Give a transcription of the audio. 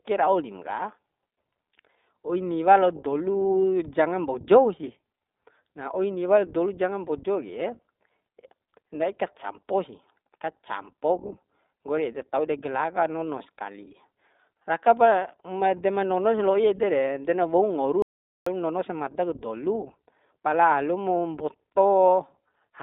au lim ka oi niwa lao dolu janga mbojo kusi na oi niwa lao dolu janga mbojo ke nadi kacampo sih kacampo ku nggri ede tau dei gala ka nono skali raka par made ma nonos lo'i ede re na wou ngoru alum nono samada ku dolu pala alumu mboto